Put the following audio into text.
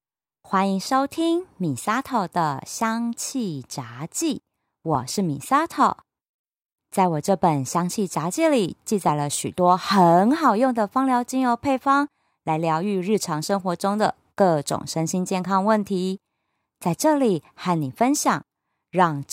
欢迎收听米萨头的香气杂记，我是米萨头。在我这本香气杂记里，记载了许多很好用的芳疗精油配方，来疗愈日常生活中的各种身心健康问题。在这里和你分享，让